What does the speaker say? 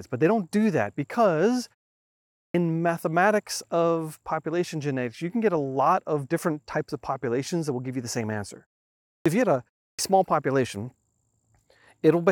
but they don't do that because in mathematics of population genetics, you can get a lot of different types of populations that will give you the same answer. if you had a, small population, it'll